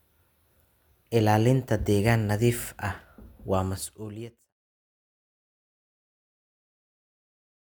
Ilaalinta deegaan nadiif ah waa masuuliyad saaran qof kasta oo bulshada ka mid ah.